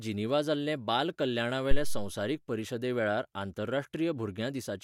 जिनिव्हा जाल्ले बाल कल्याणावेले संवसारीक परिशदेवेळार आंतरराश्ट्रीय भुरग्यां दिसाची